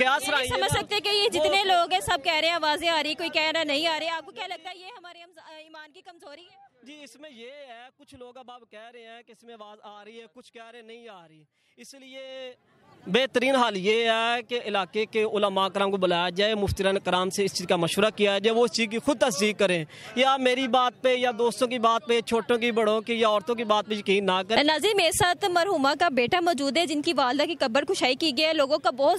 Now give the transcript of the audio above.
क्यास राय समझ सकते हैं कि ये जितने लोग हैं सब कह रहे हैं आवाज़ें आ रही कोई कह रहा नहीं आ रही आपको क्या लगता है ये हमारे ईमान की कमज़ोरी है जी इसमें ये है कुछ लोग अब आप कह रहे हैं कि इसमें आवाज़ आ रही है कुछ कह रहे नहीं आ रही इसलिए बेहतरीन हाल ये है कि इलाके के उलमा कराम को बुलाया जाए मुफ्तरन कराम से इस चीज़ का मशवरा किया जाए वो उस चीज़ की खुद तस्दीक करें या मेरी बात पे या दोस्तों की बात पे छोटों की बड़ों की या औरतों की बात पे यकीन ना करें नाजी मेरे साथ मरहुमा का बेटा मौजूद है जिनकी वालदा की कब्र खुशाई की गई है लोगों का बहुत